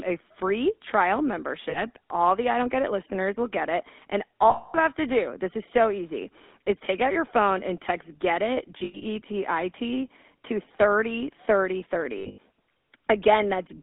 a free trial membership. All the I Don't Get It listeners will get it. And all have to do, this is so easy, is take out your phone and text Get It, G E T I T, to 30 30 30. Again, that's